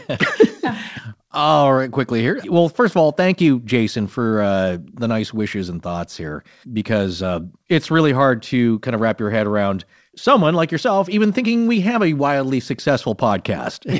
all right, quickly here. Well, first of all, thank you, Jason, for uh, the nice wishes and thoughts here, because uh, it's really hard to kind of wrap your head around someone like yourself even thinking we have a wildly successful podcast.